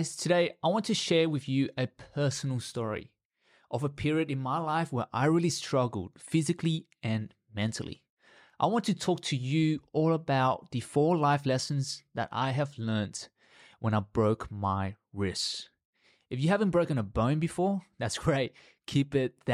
today I want to share with you a personal story of a period in my life where I really struggled physically and mentally. I want to talk to you all about the four life lessons that I have learned when I broke my wrist. If you haven't broken a bone before, that's great. Keep it